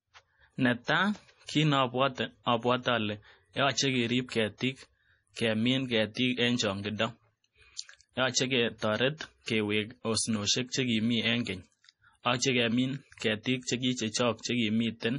Netaa kiit nobwote abwotee ole yoche kerib ketik kemin ketik en chong'indo yoche ketoret kewek osnosiek chekimii en keny, yoche kemin ketik chekichechok chekimiten